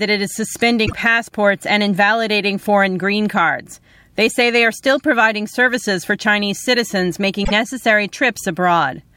that it is suspending passports and invalidating foreign green cards. They say they are still providing services for Chinese citizens making necessary trips abroad.